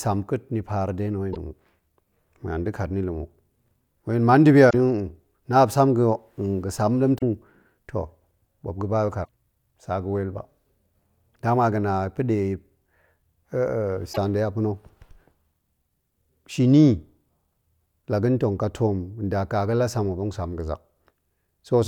sam ka̱a̱t ni paar de na̱ wai lumuk, hen ma̱an da̱ kat ni lumuk. wai hen man ndibi yin, na muop sam ga̱ o, ga̱ sam ɗemtai mu, ɓuop ga̱ ba sa ga̱ wel ba, dama ga̱ na pa̱ ɗe d. e pa̱ na̱, shini la ga̱n tong ka toom, nda ka ga̱ la sam muop tong sam ga̱ zak, so